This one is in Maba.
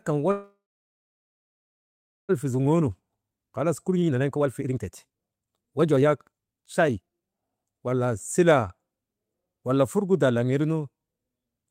kan walfa zuŋoonu halas kun̰ii nenee nu kaa walfa iriŋtee ti, wojoo yak chayii wala silaa, wala furgudaa laŋirnu